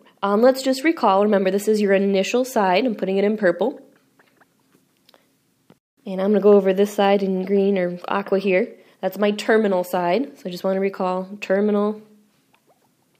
um, let's just recall, remember this is your initial side, I'm putting it in purple. And I'm going to go over this side in green or aqua here. That's my terminal side, so I just want to recall terminal